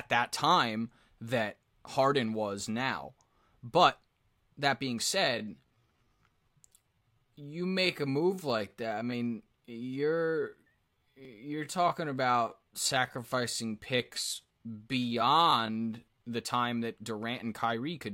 that time that Harden was now. But that being said, you make a move like that. I mean, you're you're talking about sacrificing picks beyond the time that Durant and Kyrie could